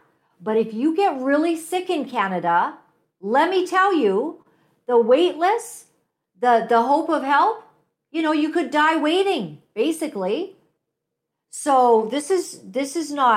But if you get really sick in Canada, let me tell you, the wait list, the, the hope of help, you know, you could die waiting, basically. So this is this is not